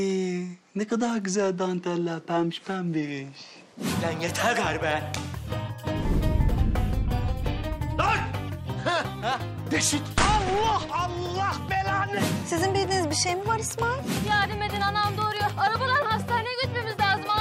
ne kadar güzel danteller pembiş pembiş. Lan yeter gari be. Lan! Deşit. Allah Allah belanı. Sizin bildiğiniz bir şey mi var İsmail? Yardım edin anam